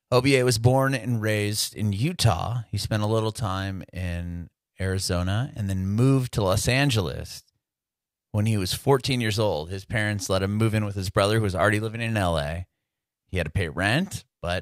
Obeeyay was born and raised in Utah. He spent a little time in Arizona and then moved to Los Angeles when he was 14 years old. His parents let him move in with his brother, who was already living in LA. He had to pay rent, but